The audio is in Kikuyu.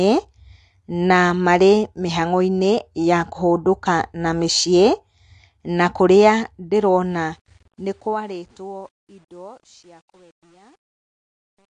na marĩ mĩhango-inĩ ya kũndũka na mĩciĩ. Na kũrĩa ndĩrona nĩ kwarĩtwo indo cia kwendia,